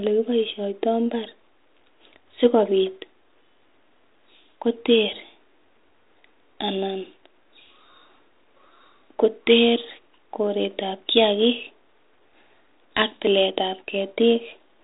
ilekiboishoto imabar sikopit kotee anan kotee koretab kiyagik ak tiletab ketik